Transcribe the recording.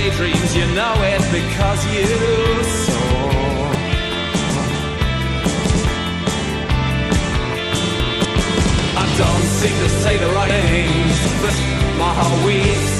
daydreams. You know it because you saw. I don't seem to say the right things. My heart weeps,